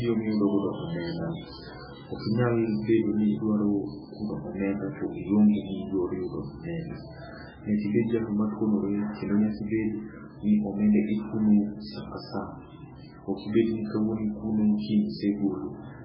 gi yo miyudo godo omenda. Okinyal bedo ni idwaro yudo omenda to ionge gi yor yudo omenda. Nyaka ibed jalno matuonore kendo nyaka ibed ni omenda ikuno sa ka sa. Ok ibed ni kawuono ikuno, kiny isegolo.